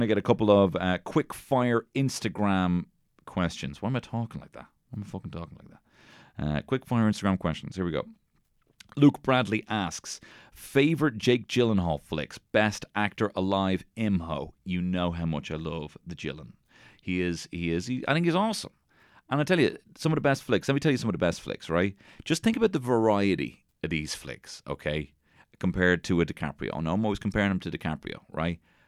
get a couple of uh, quick fire Instagram questions. Why am I talking like that? Why am I fucking talking like that? Uh, quick fire Instagram questions. Here we go. Luke Bradley asks, favorite Jake Gyllenhaal flicks, best actor alive, Imho. You know how much I love the Gyllen. He is, he is, he, I think he's awesome. And I tell you, some of the best flicks. Let me tell you some of the best flicks, right? Just think about the variety of these flicks, okay? Compared to a DiCaprio. no, I'm always comparing him to DiCaprio, right?